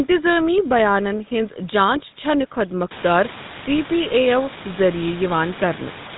انتظٲمی بَیانَن ہنٛز جانٛچ چھنہٕ خۄد مۄختار سی پی اے یَو ذریعہٕ یِوان کرنہٕ۔